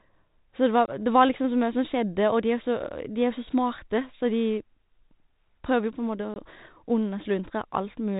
Så det var v det var liksom så mye som skjedde, og de er så de er jo så smarte, så de prøver jo på en måte å unnasluntre alt mulig.